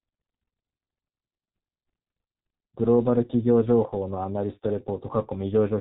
グローバル企業情報のアナリストレポート、未上場